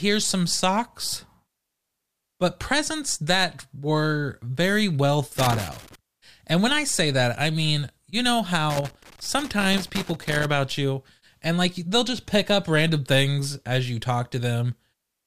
here's some socks, but presents that were very well thought out. And when I say that, I mean, you know how sometimes people care about you and like they'll just pick up random things as you talk to them